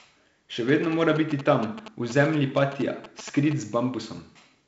Še vedno mora biti tam, v zemlji patia, skrit z bambusom.